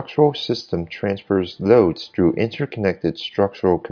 structural system transfers loads through interconnected structural